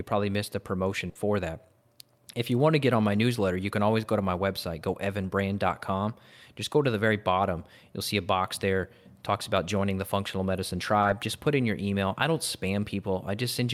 probably missed the promotion for that. If you want to get on my newsletter, you can always go to my website, go evanbrand.com. Just go to the very bottom. You'll see a box there talks about joining the functional medicine tribe. Just put in your email. I don't spam people. I just send